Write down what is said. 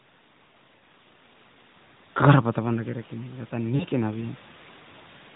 kakarapat take dakerakena tan neken aven